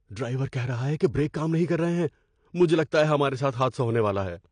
Driver کہہ رہا ہے کہ بریک کام نہیں کر رہے ہیں۔ مجھے لگتا ہے کہ ہمارے ساتھ حادثہ ہونے والا ہے۔